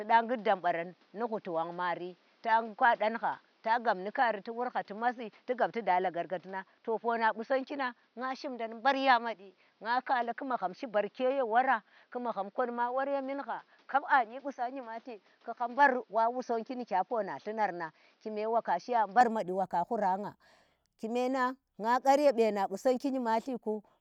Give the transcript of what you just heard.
ghud dam baram ni huti whong mari ta kwada ha gab i kari ti wurhha ti masa, togab tida lagar kati nang to poma qusong hang nga shim dan mbarya mkyi, ga kala ku mgham shi barke ye wora ku magham kodma yemin hha kap anyi qusa nyimalti ki ha mbar wa qusonggi nikya pona llunar, kyime waka shi na mbar makyi waka hu ra nga, kime nang nga kgar ye be na qusonggi nyimalti ku,